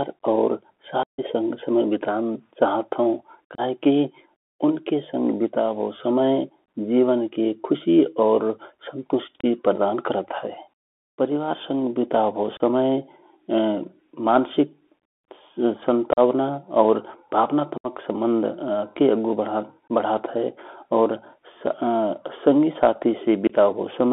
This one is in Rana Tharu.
और साथी संग समय वितान चाहत हौ । का हे कि उनके संग विताओ भव समय जिवनके खुशि और संतुष्टि प्रदान करत हए । परिवार संग विताओ समय मानसिक सन्तवना औ भावनात्मक सम्बन्ध के अग्गु वढात हए और संगि साथिसे विताओ